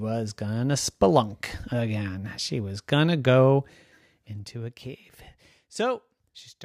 was gonna spelunk again. She was gonna go into a cave. So she